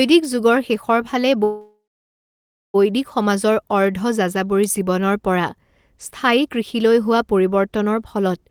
বৈদিক যুগৰ শেষৰ ফালে বৈদিক সমাজৰ অৰ্ধ যাযাবৰী জীৱনৰ পৰা স্থায়ী কৃষিলৈ হোৱা পৰিৱৰ্তনৰ